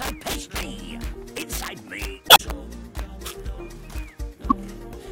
pastry, inside meat. Some